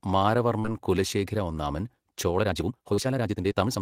മാരവർമ്മൻ കുലശേഖര ഒന്നാമൻ, ചോള രാജ്യവും ഹൊയ്ശാല രാജ്യത്തിന്റെ തമിഴ് സംസാരിക്കുന്ന